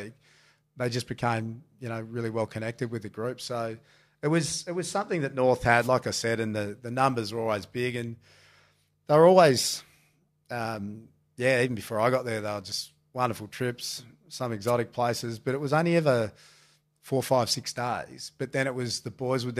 They just became you know really well connected with the group. So it was it was something that North had, like I said, and the the numbers were always big and they were always. Um, yeah, even before I got there, they were just wonderful trips, some exotic places, but it was only ever four, five, six days. But then it was the boys would